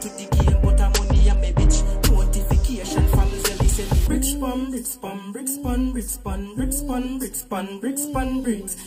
to the game, but her money am a bitch. Notification from Zelly said, Rich spam, rich spam, rich spam, rich spam, rich spam, rich spam, rich spam, rich.